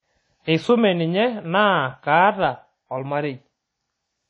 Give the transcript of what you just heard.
Eisume ninye naa kaata olmarei